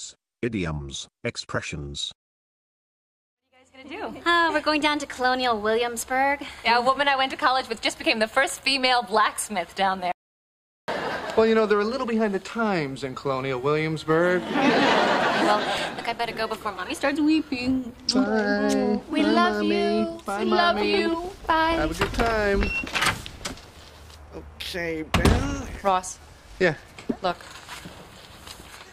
idioms, expressions. Uh, we're going down to Colonial Williamsburg. Yeah, a woman I went to college with just became the first female blacksmith down there. Well, you know, they're a little behind the times in Colonial Williamsburg. well, look, I better go before Mommy starts weeping. Bye. We Bye, love mommy. you. Bye, we mommy. love you. Bye. Have a good time. Okay, Ben. Ross. Yeah. Look.